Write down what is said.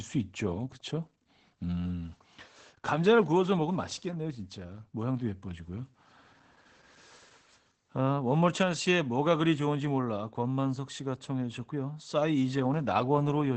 수 있죠. 그쵸? 음. 감자를 구워서 먹으면 맛있겠네요, 진짜. 모양도 예뻐지고요. 아, 원몰 찬스의 뭐가 그리 좋은지 몰라 권만석 씨가 청해 주셨고요. 싸이 이재훈의 낙원으로